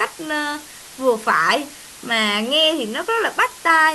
cách ờ, vừa phải, mà nghe thì nó rất là bắt tai